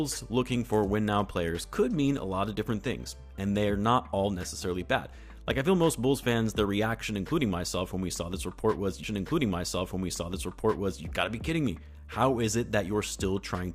looking for win now players could mean a lot of different things, and they're not all necessarily bad. Like, I feel most Bulls fans, their reaction, including myself, when we saw this report was, you gotta be kidding me. How is it that you're still trying